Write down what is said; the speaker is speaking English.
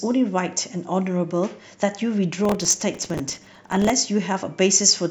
only right and honourable that you withdraw the statement unless you have a basis for